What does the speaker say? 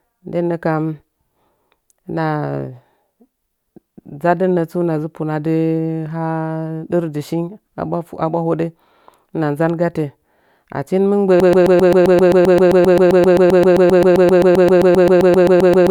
ɗen nəkam hɨnəa dzaddɨn nətsu hɨnəa dzɨ pwaradi haa ɗərdi shering a ɓuwahədə hɨnəa nzan gatə achi hɨntɨn ngbə’ə